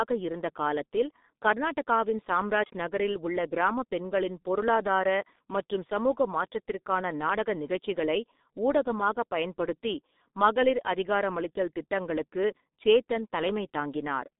இருந்த காலத்தில், கர்நாடகாவின் சாம்ராஜ்நகரில் உள்ள கிராம பெண்களின் பொருளாதார மற்றும் சமூக மாற்றத்திற்காக நாடக நிகழ்ச்சிகளை ஊடகமாக பயன்படுத்தி மகளிர் அதிகாரமளித்தல் திட்டங்களுக்கு சேத்தன் தலைமை தாங்கினார்.